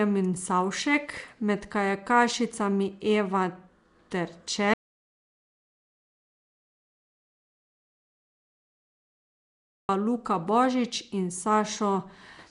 Benjamin Savšek, med kajakašicami Eva Terčelj, pa Luka Božič in Sašo